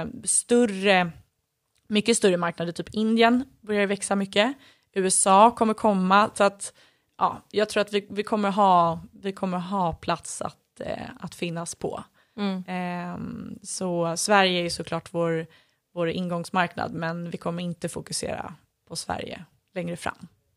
större, mycket större marknader, typ Indien börjar växa mycket. USA kommer komma, så att ja, jag tror att vi, vi, kommer, ha, vi kommer ha plats att, eh, att finnas på. Mm. Ehm, så Sverige är såklart vår vår ingångsmarknad, men vi kommer inte fokusera på Sverige längre fram.